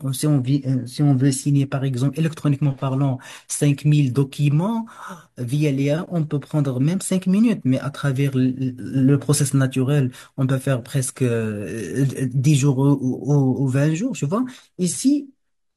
euh, si on, vi- euh, si on veut signer, par exemple, électroniquement parlant, 5000 documents via l'IA, on peut prendre même 5 minutes, mais à travers le, le process naturel. On peut faire presque euh, 10 jours ou, ou- ou 20 jours, tu vois. Ici,